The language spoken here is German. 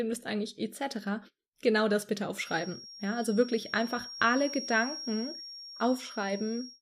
den Mist eigentlich, etc. Genau das bitte aufschreiben. Ja, also wirklich einfach alle Gedanken aufschreiben,